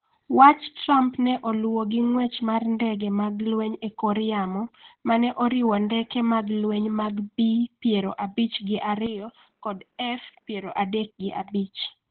Wach Trump ne oluwo gi ng’wech mar ndege mag lweny e kor yamo ma ne oriwo ndeke mag lweny mag B-piero abich gi ariyo kod F-piero adek gi abich